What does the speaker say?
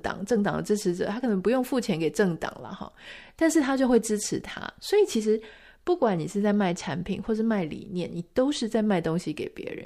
党，政党的支持者，他可能不用付钱给政党了哈，但是他就会支持他。所以其实。不管你是在卖产品，或是卖理念，你都是在卖东西给别人。